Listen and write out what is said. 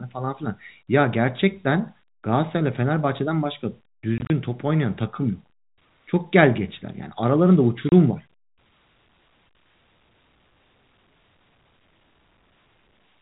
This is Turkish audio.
falan filan. Ya gerçekten Galatasaray'la Fenerbahçe'den başka düzgün top oynayan takım yok. Çok gel geçler yani. Aralarında uçurum var.